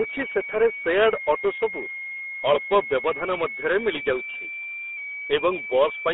ରହୁଛି ସେଠାରେ ସେୟାର୍ଡ ଅଟୋସବୁ ଅଳ୍ପ ବ୍ୟବଧାନ ମଧ୍ୟରେ ମିଳିଯାଉଛି ଏବଂ ବସ୍ ପାଇଁ